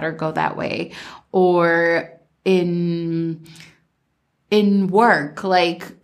go that way, or in in work. Like,